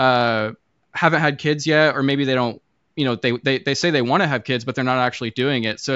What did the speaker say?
uh haven't had kids yet or maybe they don't you know they they, they say they want to have kids but they're not actually doing it so